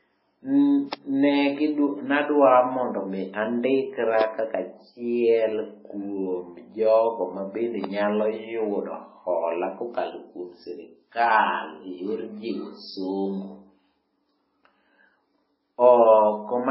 Nadwa mondo mi andikra kaka achiel kuom jogo mabende nyalo yudo hola kokalo kuom sirkal eyor jiwo somo.